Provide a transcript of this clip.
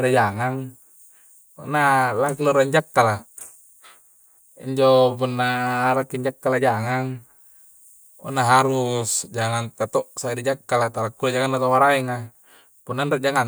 jangang' la, laoki rolo jakkala' injo punna are'ki jakkala' jangang', punna harus jangang ta' to' bisa di jakkala' takkala kulle' janganganna' tau maraenga'. punna are' jangang